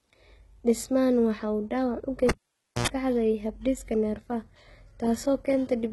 Dhismahani waxa uu dhaawac u maskaxda iyo habdhiska neerfaha, taas oo keenta